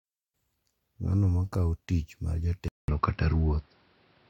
Ng’ano ma kawo tich mar jatelo kata ruoth.